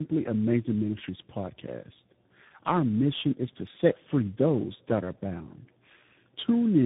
Simply Amazing Ministries podcast. Our mission is to set free those that are bound. Tune